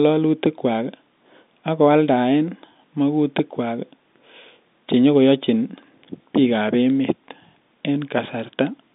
ng'ololutil kwak akoaldaen mokutik kwak chenyikoyochin biikab emet en kasarta